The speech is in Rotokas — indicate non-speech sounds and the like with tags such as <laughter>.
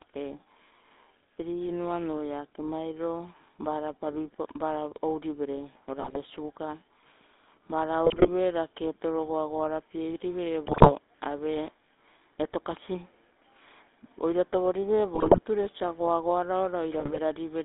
<unintelligible> vopeva ora kataia milo vairo, vara ourivere, ora ave suka iora ketoro oagoa rapie rivere. Vo eto kasi vore osa goagoarape re ra oira verarivere.